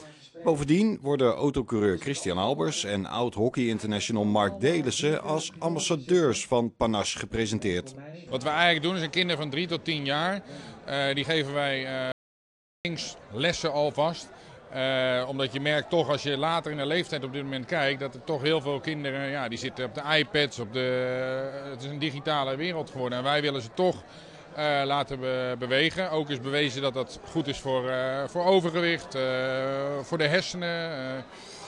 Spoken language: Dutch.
Bovendien worden autocoureur Christian Albers en oud-hockey-international Mark Delissen als ambassadeurs van Panache gepresenteerd. Wat we eigenlijk doen is een kinderen van 3 tot 10 jaar, eh, die geven wij bewegingslessen alvast. Eh, omdat je merkt toch als je later in de leeftijd op dit moment kijkt, dat er toch heel veel kinderen, ja, die zitten op de iPads, op de, eh, het is een digitale wereld geworden. En wij willen ze toch eh, laten bewegen. Ook is bewezen dat dat goed is voor, voor overgewicht, voor de hersenen.